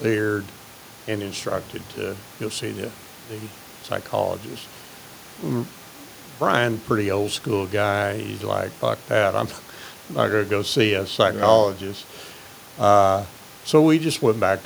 cleared and instructed to go see the, the psychologist. Brian, pretty old school guy. He's like, fuck that. I'm not going to go see a psychologist. Yeah. Uh, so we just went back